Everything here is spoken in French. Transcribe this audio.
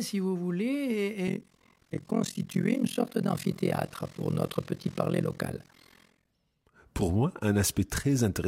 si vous voulez, et, et, constituer une sorte d'amphithéâtre pour notre petit parler local. Pour moi, un aspect très intéressant